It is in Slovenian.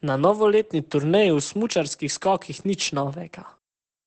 Na novoletni turneji v smučarskih skokih nič novega.